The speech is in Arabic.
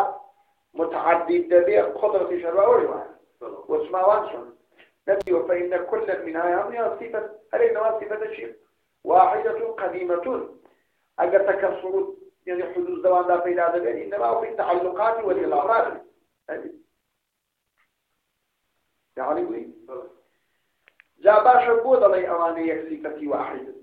متعدد به قدرة شرع ورواية واسمع شون نبدي فإن كل منها يمنع صفة هل إنها صفة شيء واحدة قديمة أجا تكسر يعني حدوث دوام لا فائدة هذا إنما هو في التعلقات والعلاقات طيب. يعني قولي جا باش بود علي يكسي يكسيكتي واحد